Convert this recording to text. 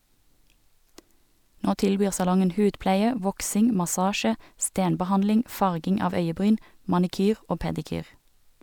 Nå tilbyr salongen hudpleie, voksing, massasje, stenbehandling, farging av øyebryn, manikyr og pedikyr.